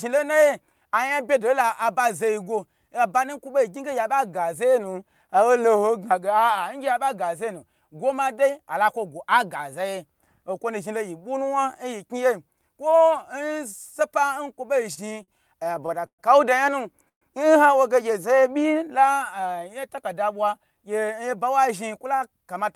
zhni lo nnaiye anya bye do la aɓa zoyi gwo abanu kwo ɓei giyi ge aɓa zeyanu holo hoi gnage a'a ngye aɓa gazeyenu gomadei ala kwo gwo aga zeye okwonu zhni lo yi ɓwui nuwna nnyi kmyi ye kwo n sopa nkwo ɓei zhni a bwada kauda nyanu nhawoge gye zeye byi la takada ɓwa gye oba nwa zhni kwo la kamata